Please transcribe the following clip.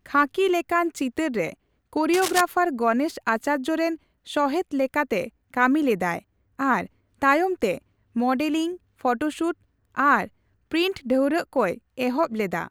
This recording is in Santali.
ᱠᱷᱟᱹᱠᱤ ᱞᱮᱠᱟᱱ ᱪᱤᱛᱟᱹᱨ ᱨᱮ ᱠᱳᱨᱤᱭᱳᱜᱨᱟᱯᱷᱟᱨ ᱜᱚᱱᱮᱥ ᱟᱪᱟᱨᱡᱚ ᱨᱮᱱ ᱥᱚᱦᱮᱫ ᱞᱮᱠᱟᱛᱮ ᱠᱟᱹᱢᱤ ᱞᱮᱫᱟᱭ ᱟᱨ ᱛᱟᱭᱚᱢ ᱛᱮ ᱢᱚᱰᱮᱞᱤᱝ, ᱯᱷᱚᱴᱳᱥᱩᱴ ᱟᱨ ᱯᱨᱤᱱᱴ ᱰᱷᱟᱹᱣᱨᱟᱹᱜ ᱠᱚᱭ ᱮᱦᱚᱵ ᱞᱮᱫᱟ ᱾